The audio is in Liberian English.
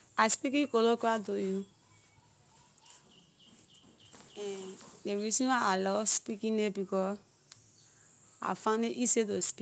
I speaking koloquoi to you and ley reason why I love speaking it becor I find it easy to speak.